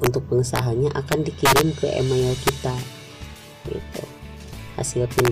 untuk pengesahannya akan dikirim ke email kita gitu hasil